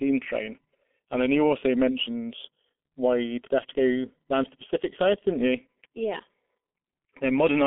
steam train. And then you also mentioned why you did have to go round to the Pacific side, didn't you? Yeah. Then